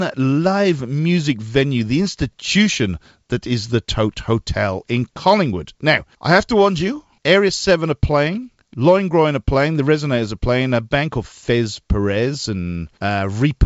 live music venue, the institution that is the Tote Hotel in Collingwood. Now, I have to warn you, Area 7 are playing. Loin Groin are playing, The Resignators are playing, a band called Fez Perez and uh, Repo